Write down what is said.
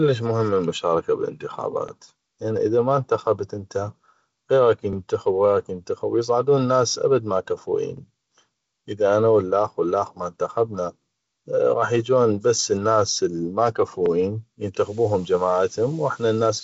كلش مهمة المشاركة بالانتخابات يعني اذا ما انتخبت انته غيغك ينتخب غيغك ينتخب ويصعدون ناس ابد ما كفوئين اذا انا واللاخ واللاخ ما انتخبنا غاح يجون بس الناس الما كفوئين ينتخبوهم جماعتم واحنا الناس